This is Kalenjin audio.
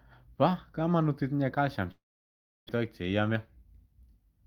Pa kamanut itinye calcium amitwogik che iame.